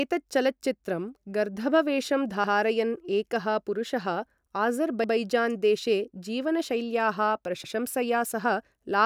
एतच्चलचित्रं गर्दभवेशं धारयन् एकः पुरुषः आज़र् बैजान् देशे जीवनशैल्याः प्रशंसया सह